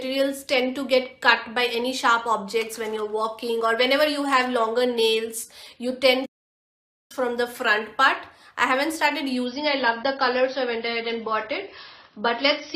materials tend to get cut by any sharp objects when you're walking or whenever you have longer nails you tend from the front part i haven't started using i love the color so i went ahead and bought it but let's